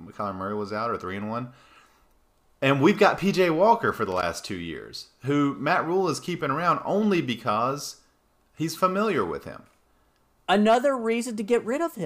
Kyler Murray was out, or three and one. And we've got PJ Walker for the last two years, who Matt Rhule is keeping around only because he's familiar with him. Another reason to get rid of him.